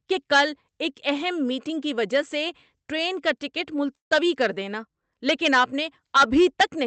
کہ کل ایک اہم میٹنگ کی وجہ سے ٹرین کا ٹکٹ ملتوی کر دینا لیکن آپ نے ابھی تک